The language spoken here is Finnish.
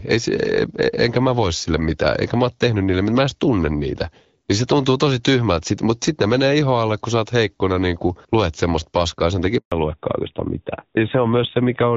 Ei, e, e, enkä mä voi sille mitään, eikä mä oon tehnyt niille mä en tunnen niitä. Niin se tuntuu tosi tyhmältä, sit, mutta sitten ne menee iho alle, kun sä oot heikkona, niin kun luet semmoista paskaa, sen takia en luekaan oikeastaan mitään. Ja se on myös se, mikä on